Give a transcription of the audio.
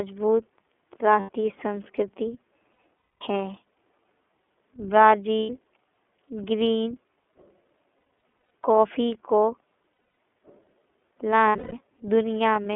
मजबूत राष्ट्रीय संस्कृति है। ब्राज़ील ग्रीन कॉफी को लाने दुनिया